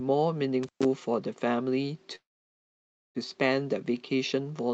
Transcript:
more meaningful for the family to spend their vacation